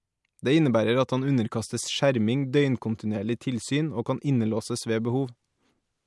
Det innebærer at han underkastes skjerming, døgnkontinuerlig tilsyn og kan innelåses ved behov.